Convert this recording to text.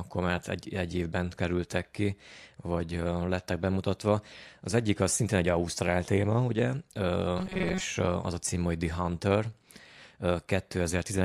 akkor már egy, egy évben kerültek ki, vagy lettek bemutatva. Az egyik az szintén egy ausztrál téma, ugye, és az a cím, hogy The Hunter. 2011-ben